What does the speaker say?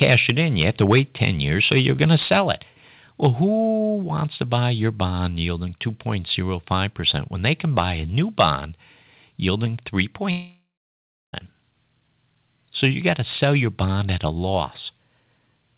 cash it in. You have to wait 10 years, so you're going to sell it. Well, who wants to buy your bond yielding 2.05% when they can buy a new bond yielding 3.05%? So you got to sell your bond at a loss.